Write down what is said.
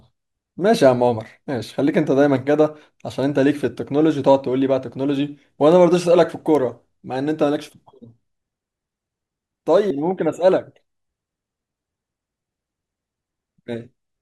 ماشي يا عم عمر ماشي خليك انت دايما كده عشان انت ليك في التكنولوجي تقعد تقول لي بقى تكنولوجي وانا ما رضيتش اسألك في الكورة مع ان انت مالكش في الكورة طيب أنا ممكن اسألك أوكي.